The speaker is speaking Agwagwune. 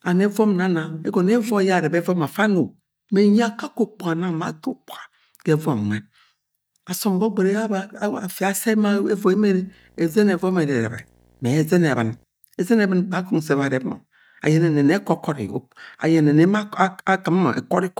and evom afa ano me enyi akake okpuga nang ma ato okpuga ga evom nwe asom gbogbori ashi awa afia evoi emo ezen evon ererebe ma ezen ebin, ezen ebin kakong sef areb mo ayene ni ne ekokori ayene ne emo akim mo ekori